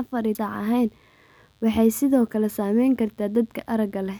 afar iyo saac ahayn waxay sidoo kale saameyn kartaa dadka aragga leh.